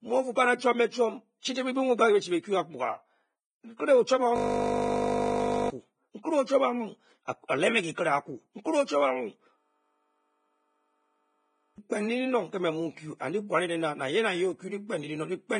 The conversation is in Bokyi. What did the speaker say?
Mu o—fu ba a da chuap me chuom chi bi mu mu gbad mbi bi chi kye akpuga. kikire ojuab amu akwu. kikire ojuab amu a leme kikire akwu. kikire ochuap amu dyikpen ndi dino nki me mmu n kyu and di kware nen a. nang ye nang ye o–kyu dyikpen ndi dinong. dyikp